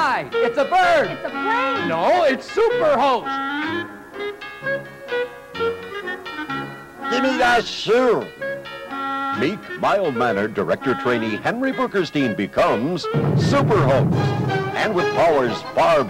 sky. It's a bird. It's a plane. No, it's Superhost. Give me that shoe. Meek, mild-mannered director trainee Henry Bookerstein becomes Superhost. And with powers far